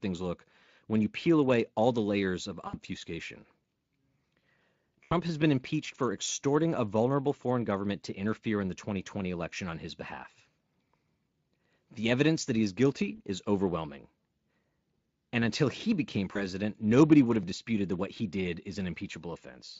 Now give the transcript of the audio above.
things look when you peel away all the layers of obfuscation. Trump has been impeached for extorting a vulnerable foreign government to interfere in the 2020 election on his behalf. The evidence that he is guilty is overwhelming. And until he became president, nobody would have disputed that what he did is an impeachable offense.